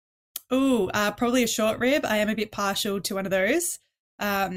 Oh, uh, probably a short rib. I am a bit partial to one of those. Um,